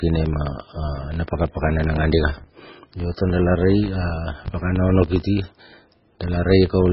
makine ma na pakapakana nangandika. Yo tar dala rei. Apakana onno kiti dala rei